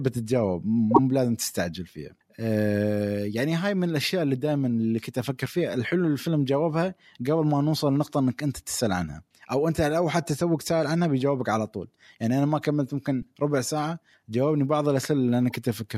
بتتجاوب مو لازم تستعجل فيها آه، يعني هاي من الاشياء اللي دائما اللي كنت افكر فيها الحلو الفيلم جاوبها قبل ما نوصل لنقطه انك انت تسال عنها او انت لو حتى توك سال عنها بيجاوبك على طول يعني انا ما كملت ممكن ربع ساعه جاوبني بعض الاسئله اللي انا كنت افكر